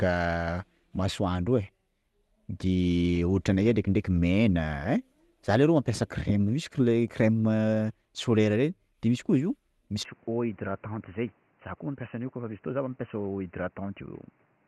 mazaka masoandro io e! _x000D_ De hoditra anakay ndekindreky maina, ein! _x000D_ Za leroa mampiasa crème misy cre- crème solaire reny, de misy koa izy io eau hydratante zay za koa mampiasa an'io kôfa misy fotoana za mampiasa eau hydratante io, bakeo